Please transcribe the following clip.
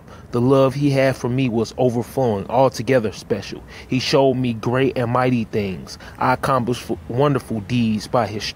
The love he had for me was overflowing, altogether special. He showed me great and mighty things. I accomplished wonderful deeds by his